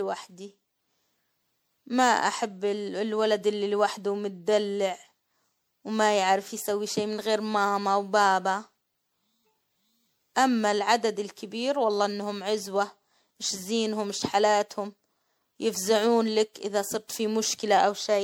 لوحدي، ما أحب الولد اللي لوحده ومتدلع، وما يعرف يسوي شيء من غير ماما وبابا، أما العدد الكبير والله إنهم عزوة، إيش زينهم إش حلاتهم، يفزعون لك إذا صرت في مشكلة أو شيء.